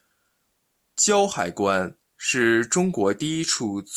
胶海关是中国第一处租